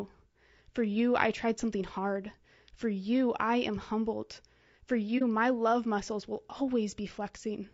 For you, I tried something hard. For you, I am humbled. For you, my love muscles will always be flexing.